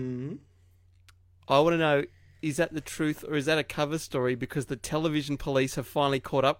mm. I want to know is that the truth or is that a cover story because the television police have finally caught up